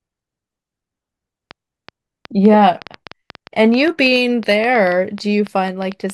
Yeah, And you being there, do you find like, does